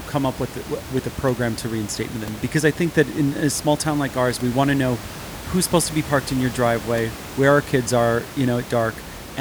come up with a, with a program to reinstate them because I think that in a small town like ours, we want to know who's supposed to be parked in your driveway, where our kids are, you know, at dark,